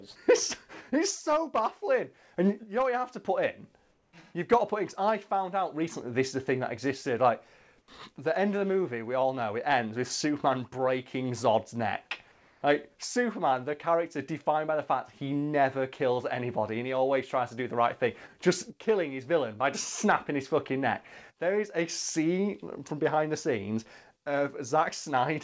It's, it's so baffling. And you know what you have to put in? You've got to put. I found out recently this is a thing that existed. Like the end of the movie, we all know it ends with Superman breaking Zod's neck. Like Superman, the character defined by the fact he never kills anybody and he always tries to do the right thing, just killing his villain by just snapping his fucking neck. There is a scene from behind the scenes of Zack Snyder